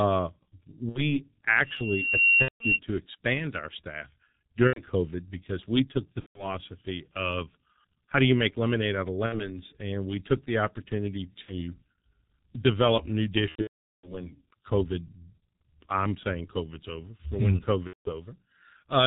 Uh, we actually attempted to expand our staff during COVID because we took the philosophy of how do you make lemonade out of lemons, and we took the opportunity to develop new dishes for when COVID I'm saying COVID's over for when mm COVID over. Uh,